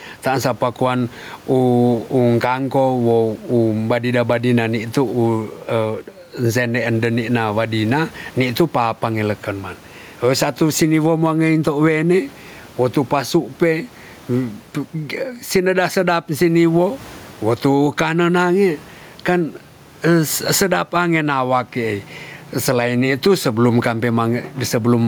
tan sapa kuan u- un kankong wow u badina badina nitu u sendeen denikna wadina ni tu papangelekan man. wo satu siniwon wangein tou wene wo tu pasu p sinedak sedap si newo wo tu kanen nange kan sedap pange nawak kei selain nitu sebelum kampe mange- sebelum